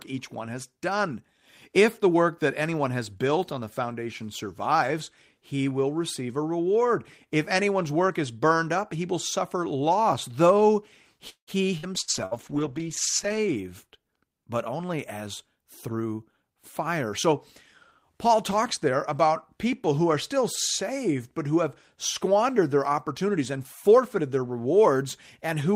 each one has done. If the work that anyone has built on the foundation survives, he will receive a reward. If anyone's work is burned up, he will suffer loss, though he himself will be saved, but only as through fire. So, Paul talks there about people who are still saved, but who have squandered their opportunities and forfeited their rewards, and who